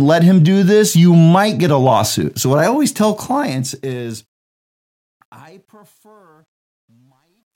let him do this, you might get a lawsuit. So, what I always tell clients is, I prefer might